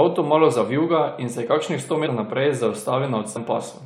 Avto malo zavijuga in se kakšnih sto metrov naprej zaustavi na odstavnem pasu.